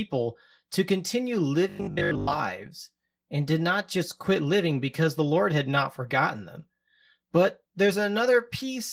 people to continue living their lives and did not just quit living because the Lord had not forgotten them. But there's another piece